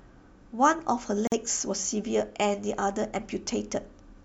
one of her legs was severed and the other amputated